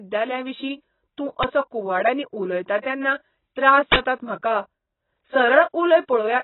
म्हाविद्यालयाविशीं तूं असो कुवाड्यांनी उलयता तेन्ना त्रास जातात म्हाका. सरळ उलय पळोवया